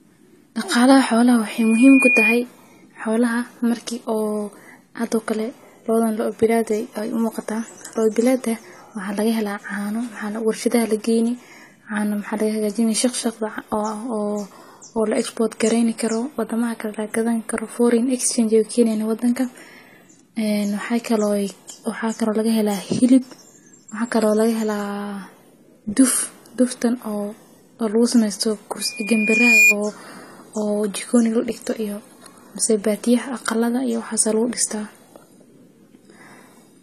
Daqalaha xolaha waxee muhiim kutahay xolaha marki oo hada oo kale waxee u muqataa lo bilaad lo bilaada waxaa laga hela cana shaqshaq oo la hagajinkaro oo la export gareyni karo foren exchange ee waxaa kale oo laga hela hilib waxaa kuso dacda oo jikoniga ladigto mase caqalada iyo waxas ayu udigma.